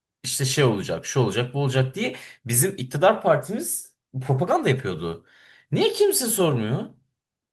işte şey olacak, şu olacak, bu olacak diye bizim iktidar partimiz propaganda yapıyordu. Niye kimse sormuyor?